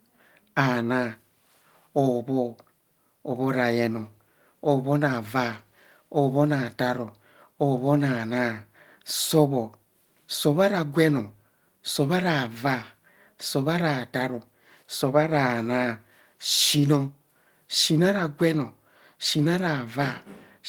anaa hobho. hobho rayon, hobho na vaa. hobho na taaro, hobho nanas, sạb sọb aragwen sọb ara vaa, sọb arataaro. sọb ara nas, diin ọ. simara gwen siin ara vaa,